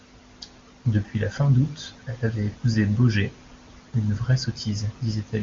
Depuis la fin d'août, elle avait épousé Baugé, une vraie sottise, disait-elle